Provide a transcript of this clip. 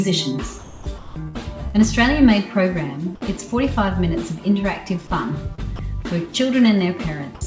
musicians. An Australian made program, it's 45 minutes of interactive fun for children and their parents.